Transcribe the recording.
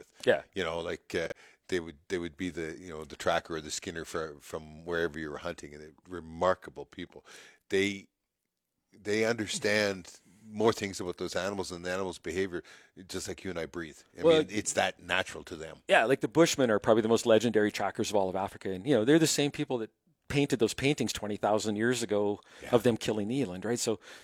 with. Yeah. You know, like, uh, they would they would be the you know the tracker or the skinner for, from wherever you were hunting and remarkable people they they understand more things about those animals and the animals' behavior, just like you and I breathe. I well, mean, it's that natural to them. Yeah, like the Bushmen are probably the most legendary trackers of all of Africa, and you know they're the same people that painted those paintings 20,000 years ago yeah. of them killing the eland, right? So